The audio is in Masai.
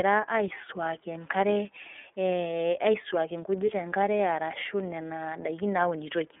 aisuaki enkare. Aisuaki inkujit enkare arashu nena daikin naunitoi.